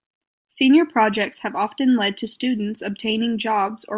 Senior projects have often led to students obtaining jobs or